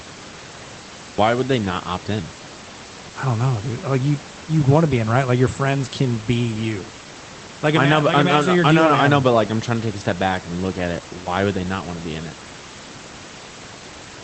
Why would they not opt in? I don't know, dude. Like you, you'd want to be in, right? Like your friends can be you. Like ima- I know, but like I know, I know, I know, but like I'm trying to take a step back and look at it. Why would they not want to be in it?